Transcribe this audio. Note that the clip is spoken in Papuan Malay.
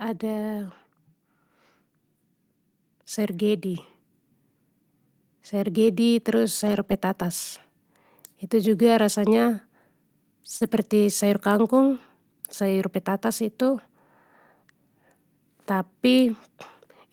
ada, sayur gedi, sayur gedi trus sayur petatas, itu juga rasanya seperti sayur kangkung sayur petatas itu. Tapi,